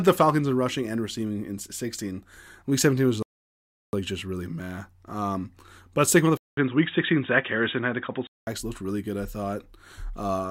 the Falcons in rushing and receiving in 16. Week 17 was like just really meh. Um, but sticking with the Falcons, week 16, Zach Harrison had a couple sacks, looked really good. I thought. Uh,